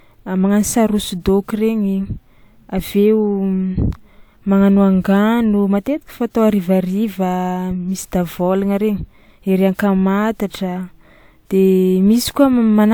a magnano sary hosodôko regny, avy eo magnano angano matetika fatao harivariva misy davôlagna regny, ery ankamantatra de misy koa mana-